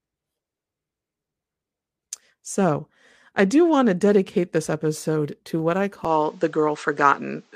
So, I do want to dedicate this episode to what I call the girl forgotten,